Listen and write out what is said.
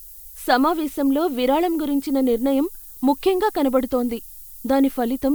సమావేశంలో విరాళం గురించిన నిర్ణయం ముఖ్యంగా కనబడుతోంది, దాని ఫలితం